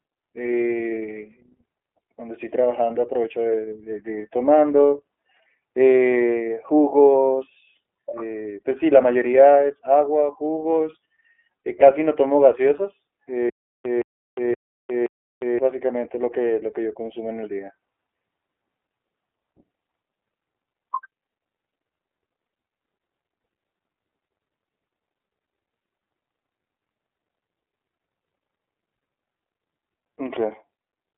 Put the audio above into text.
eh, cuando estoy trabajando aprovecho de, de- de ir tomando. eh, jugos, eh, pues sí, la mayoría es agua, jugos. eh, casi no tomo gaseosas. eh, básicamente lo que, lo que yo consumo en el día. Ok,